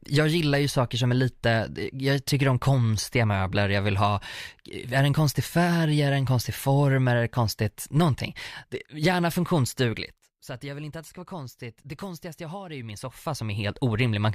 jag gillar ju saker som är lite, jag tycker om konstiga möbler, jag vill ha, eh, är det en konstig färg, är det en konstig form, är det konstigt någonting. Gärna funktionsdugligt. Så att jag vill inte att det ska vara konstigt, det konstigaste jag har är ju min soffa som är helt orimlig, man kan